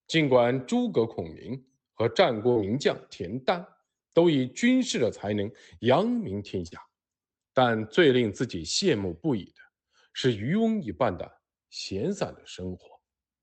尽管诸葛孔明和战国名将田单。都以军事的才能扬名天下，但最令自己羡慕不已的是渔翁一般的闲散的生活。